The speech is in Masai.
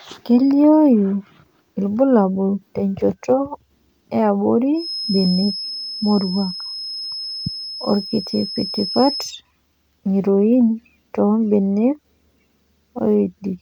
Keliooyu irbulabul tenchoto yaabori, mbenek moruak ,oorkitipitipat ng'iroin too mbenek oidikidiko.